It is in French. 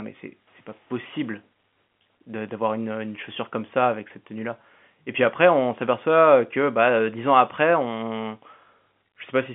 mais c'est, pas possible d'avoir une, chaussure comme ça avec cette tenue-là. Et puis après, on s'aperçoit que bah, euh, dix ans après, on. Je sais pas si